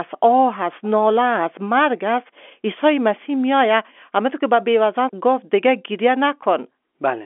است آه است ناله است مرگ است عیسی مسیح میایه اما تو که به بیوزن گفت دیگه گریه نکن بله